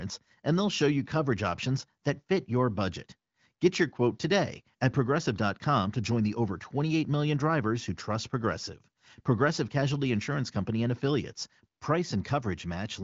and they'll show you coverage options that fit your budget. Get your quote today at progressive.com to join the over 28 million drivers who trust Progressive. Progressive Casualty Insurance Company and Affiliates. Price and coverage match